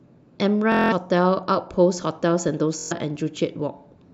Amrise Hotel Outpost Hotel Sentosa and Joo Chiat Walk